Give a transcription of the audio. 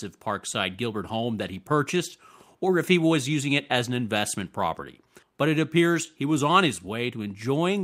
Parkside Gilbert home that he purchased, or if he was using it as an investment property but it appears he was on his way to enjoying